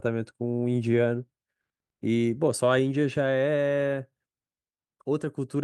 apartamento com um indiano. E, bom, só a Índia já é outra cultura